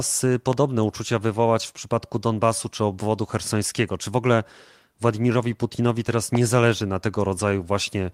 teraz y, podobne uczucia wywołać w przypadku Donbasu czy obwodu hersońskiego. Czy w ogóle Władimirowi Putinowi teraz nie zależy na tego rodzaju właśnie